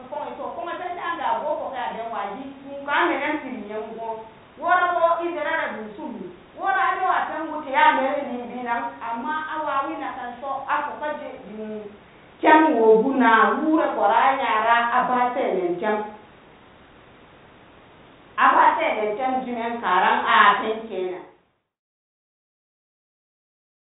ago pukan aben wage ton gamanan meri yam gubu worabu ivera bun noni wora aba wa penbute meren lebenan amma awayinagasu badempat wo bu na worugo ka iyaru abashi tem abashene tem simankaran a pen kenan so ne saran nan pukgan so ga pukanji